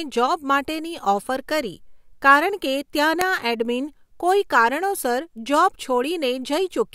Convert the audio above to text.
job માટેની offer કરી કારણ કે ત્યાંના એડમિન કોઈ કારણોસર જૉબ છોડીને જઈ ચૂક્યા